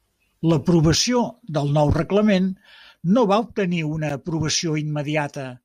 L'aprovació del nou reglament no va obtenir una aprovació immediata.